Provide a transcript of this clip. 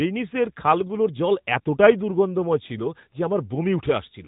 ভেনিসের খালগুলোর জল এতটাই দুর্গন্ধময় ছিল যে আমার বমি উঠে আসছিল।